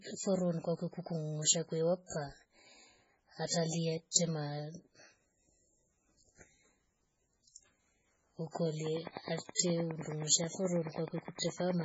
foro nkwakwe kukunguusha kwiyokoa. atalia tema mhh ukolie akte ndungusha foro nkwakwakute famani